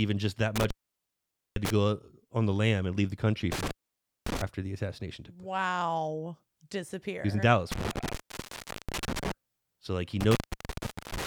even just that go on the lam and leave the country after the assassination took place. wow, disappear. He's in Dallas. So, like, he